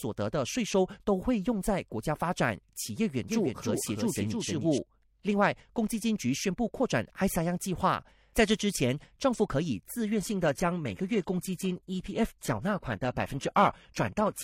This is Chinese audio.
所得的税收都会用在国家发展、企业援助和协助人民事务。另外，公积金局宣布扩展 i 三样”计划。在这之前，丈夫可以自愿性的将每个月公积金 EPF 缴纳款的百分之二转到妻